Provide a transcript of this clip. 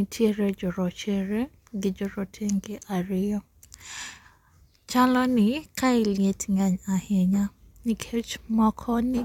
nitiere jorochere gi jorotenge ariyo. Chaloni kae liet ng'eny ahinya nikech moko